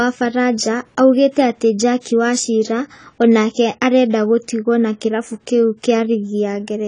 wa faraja augĩte atĩ Jack Wachira onake arenda gũtigwo na kĩrabu kĩu kĩa rigi ya Ngeretha